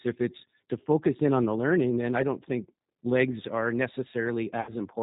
if it's to focus in on the learning, then I don't think legs are necessarily as